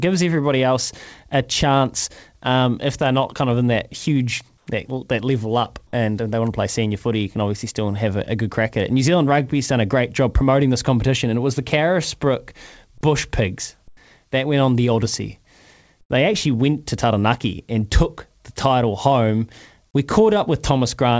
gives everybody else a chance um, if they're not kind of in that huge that, that level up and they want to play senior footy, you can obviously still have a, a, good crack at it. New Zealand Rugby's done a great job promoting this competition, and it was the Carisbrook Bush Pigs that went on the Odyssey. They actually went to Taranaki and took the title home we caught up with Thomas Grant,